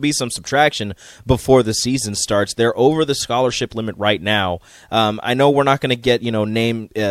be some subtraction before the season starts. They're over the scholarship limit right now. Um, I know we're not going to get you know name uh,